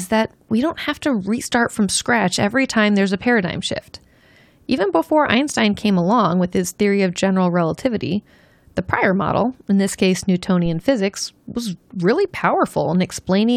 that we don't have to restart from scratch every time there's a paradigm shift. Even before Einstein came along with his theory of general relativity, the prior model, in this case Newtonian physics, was really powerful in explaining